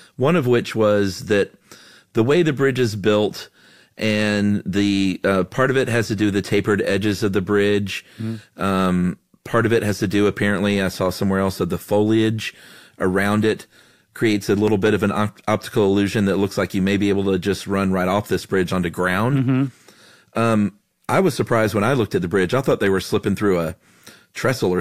one of which was that the way the bridge is built and the uh, part of it has to do the tapered edges of the bridge. mm Um, part of it has to do, apparently, I saw somewhere else that the foliage around it creates a little bit of an op- optical illusion that looks like you may be able to just run right off this bridge onto ground. Mm-hmm. Um, I was surprised when I looked at the bridge. I thought they were slipping through a trestle or